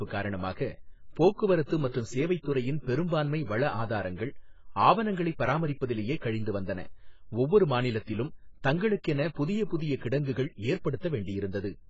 காரணமாக, போக்குவரத்து மற்றும் சேவைத் துறையின் பெரும்பான்மை வளஆதாரங்கள், ஆவணங்களைப் பராமரிப்பதிலேயே கழிந்து வந்தன, ஒவ்வொரு மாநிலத்திலும் தங்களுக்கென புதிய புதிய கிடங்குகள் ஏற்படுத்த வேண்டியிருந்தது.